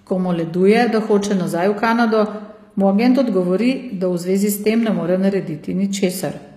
Ko moleduje, da hoče nazaj v Kanado, mu agent odgovori, da v zvezi s tem ne more narediti ničesar.